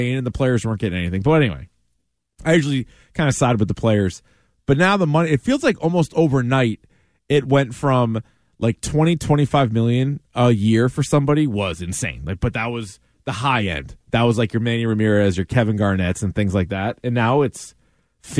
and the players weren't getting anything. But anyway, I usually kind of sided with the players, but now the money it feels like almost overnight it went from like 20 25 million a year for somebody was insane like but that was the high end. That was like your Manny Ramirez, your Kevin Garnett's, and things like that. And now it's